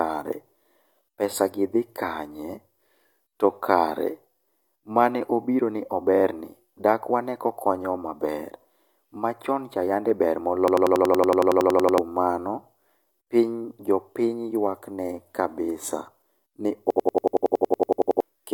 kare pesa gi dhi kanye, to kare mane obiro ni oberni dak wane kokonyo wa maber, machon cha yande ber moloye kuom mano jopiny yuak ne kabisa ni